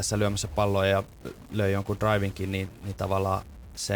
tässä lyömässä palloa ja löi jonkun drivinkin, niin, niin tavallaan se